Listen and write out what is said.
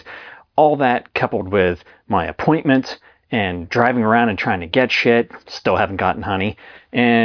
All that coupled with my appointments and driving around and trying to get shit. Still haven't gotten honey. And